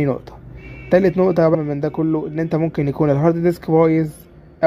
نقطة تالت نقطة من ده كله ان انت ممكن يكون الهارد ديسك بايظ